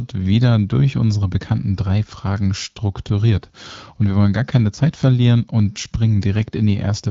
wieder durch unsere bekannten drei Fragen strukturiert. Und wir wollen gar keine Zeit verlieren und springen direkt in die erste